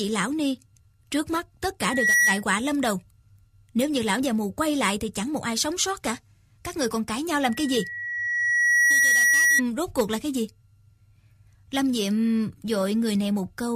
vị lão ni Trước mắt tất cả đều gặp đại quả lâm đầu Nếu như lão già mù quay lại Thì chẳng một ai sống sót cả Các người còn cãi nhau làm cái gì Phu thê đao pháp rốt cuộc là cái gì? Lâm Diệm dội người này một câu,